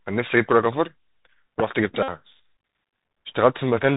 كان نفسي اجيب كوره كفر رحت جبتها اشتغلت في المكان